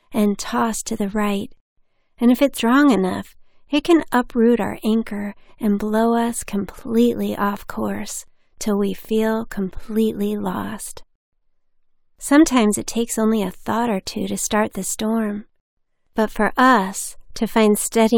and tossed to the right. And if it's strong enough, it can uproot our anchor and blow us completely off course till we feel completely lost. Sometimes it takes only a thought or two to start the storm. But for us, to find